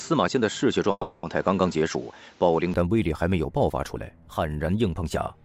司马迁的嗜血状态刚刚结束，暴灵丹威力还没有爆发出来，悍然硬碰下，